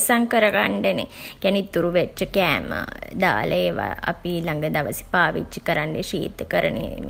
කරගන්ඩ නේ. ඒ කියන්නේ ඉතුරු වෙච්ච කෑම දාලා ඒවා අපි ඊළඟ දවසේ පාවිච්චි කරන්න ශීතකරණයේ